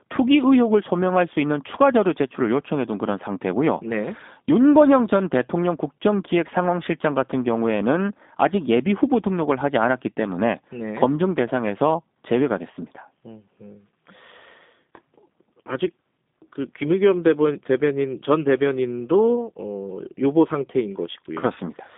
투기 의혹을 소명할 수 있는 추가 자료 제출을 요청해둔 그런 상태고요. 네. 윤건영 전 대통령 국정기획상황실장 같은 경우에는 아직 예비 후보 등록을 하지 않았기 때문에 네. 검증 대상에서 제외가 됐습니다. 아직 그 김의겸 대변인 전 대변인도 어, 유보 상태인 것이고요. 그렇습니다.